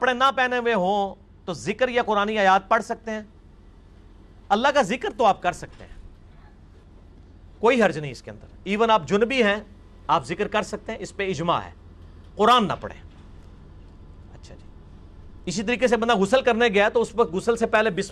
نہ پہنے ہوئے ہوں تو ذکر یا قرآن آیات پڑھ سکتے ہیں اللہ کا ذکر تو آپ کر سکتے ہیں کوئی حرج نہیں اس کے اندر ایون آپ جنبی ہیں آپ ذکر کر سکتے ہیں اس پہ اجماع ہے قرآن نہ پڑھیں اچھا جی اسی طریقے سے بندہ غسل کرنے گیا تو اس وقت غسل سے پہلے بسم